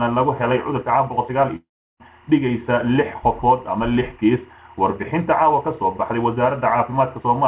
lagu helay cudurka caabuqa sagaal dhigaysa lix qofood ama lix kiis warbixinta caawa ka soo baxday wasaaradda caafimaadka